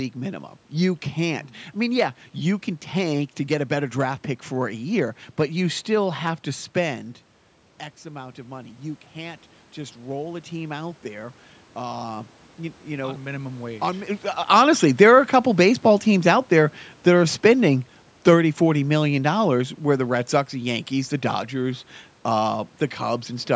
league minimum. You can't. I mean, yeah, you can tank to get a better draft pick for a year, but you still have to spend X amount of money. You can't just roll a team out there. Uh, you, you, know, on minimum wage. On, honestly, there are a couple baseball teams out there that are spending 30 40 million dollars where the Red Sox, the Yankees, the Dodgers, uh, the Cubs and stuff